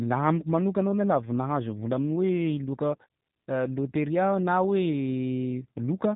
Laha amiko manokana aloha laha vao nahazo vola amin'ny hoe loka lôteria na hoe loka